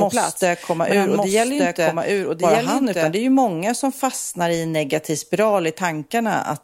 plats, men han måste komma ur. Och det gäller ju inte bara han, utan det är ju många som fastnar i en negativ spiral i tankarna att